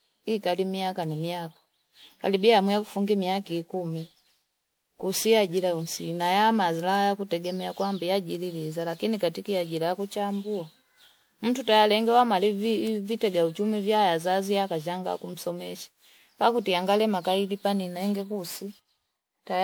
ikai miyaka na miyaka karibia ifunge miaka ikumi usiajira usi na mazira aya kutegemea kwamba jaririza lakini katika ajira kuchambua mtu tayari lenga maliviwii vitega uchumi vya wazazi yakazanga kumsomesha pakutia angale makaili paninenge kusi